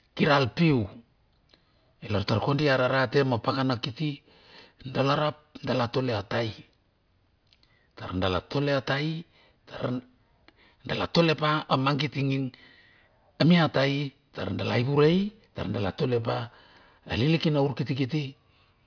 kiral piu. Ilar tar kondi ararate mapakana kiti. Dala i rap dala tole a tai. Tar dala tole a tai, tar dala to le pa amangit ing mia tai. Tar dala ivurei tar dala tole pa a likina urkitikiti.